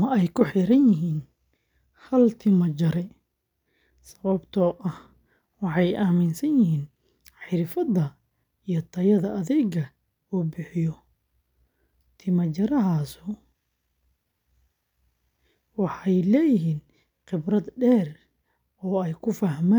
yihiin hal timo-jare sababtoo ah waxay aaminsan yihiin xirfadda iyo tayada adeegga uu bixiyo. Timo-jareyaashu waxay leeyihiin khibrad dheer oo ay ku fahmaan